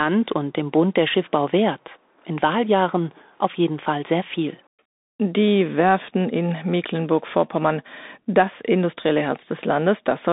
Land und dem Bund der Schiffbau wert? In Wahljahren auf jeden Fall sehr viel. Die Werften in Mecklenburg-Vorpommern, das industrielle Herz des Landes, das soll